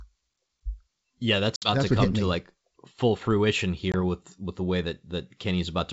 Yeah, that's about that's to come to like full fruition here with with the way that that Kenny's about to